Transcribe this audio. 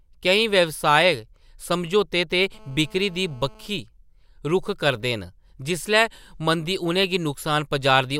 केईं व्यवसाय समझौते ते बिक्करी दी बक्खी रुख करदे न जिसलै मंदी उʼनें गी नुकसान पजा'रदी